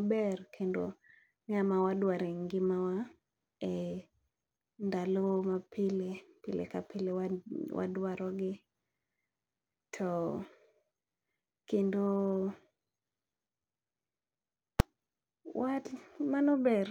ber kendo ng'ama wadware ngima wa e ndalo ma pile. Pile ka pile wadwaro gi, to kendo mano ber